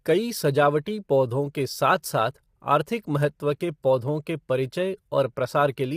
कई सजावटी पौधों के साथ साथ आर्थिक महत्व के पौधों के परिचय और प्रसार के